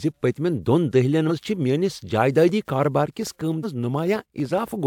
ز پٔتۍمین دۄن دہلیٚن منٛز چھ میٲنس جایدٲدی كاربار كِس قیمتس منز نمایاں اضافہٕ